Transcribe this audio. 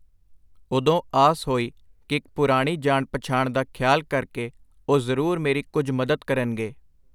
ਉਦੋਂ ਆਸ ਹੋਈ ਕਿ ਪੁਰਾਣੀ ਜਾਣ-ਪਛਾਣ ਦਾ ਖਿਆਲ ਕਰਕੇ ਉਹ ਜ਼ਰੂਰ ਮੇਰੀ ਕੁਝ ਮਦਦ ਕਰਨਗੇ.